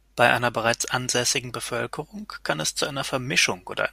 Bei einer bereits ansässigen Bevölkerung kann es zu einer Vermischung oder einer